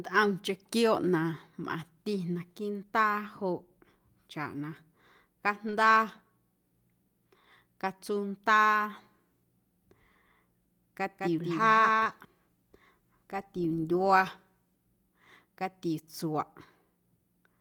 Ntꞌomcheⁿ quiooꞌ na mꞌaⁿti naquiiꞌ ndaa joꞌ chaꞌ na cajnda, catsuundaa, catiuljaaꞌ, catiundyua, catiutsuaꞌ